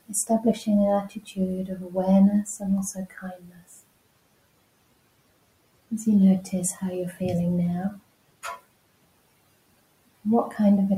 establishing an attitude of awareness and also kindness. As you notice how you're feeling now, what kind of